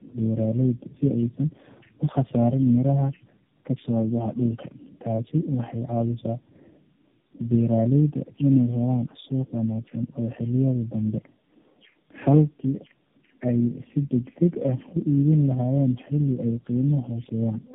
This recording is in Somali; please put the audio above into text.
beeraleyda, si aysan u khasaarin miraha ka soo baxa dhulka. Taasi waxay ka caawisaa beeraleyda in ay helaan suuq wanaagsan oo xilliyada danbe ah, halkii ay si degdeg ah u iibin lahaayeen xilli ay qiimuhu hooseeyaan.